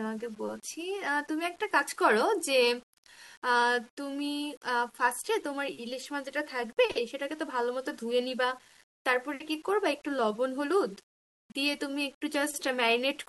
তোমাকে বলছি আহ, তুমি একটা কাজ করো যে আহ, তুমি ফার্স্টে তোমার ইলিশ মাছ যেটা থাকবে সেটাকে তো ভালো মতো ধুয়ে নিবা তারপরে কি করবা একটু লবণ হলুদ দিয়ে তুমি একটু জাস্ট ম্যারিনেট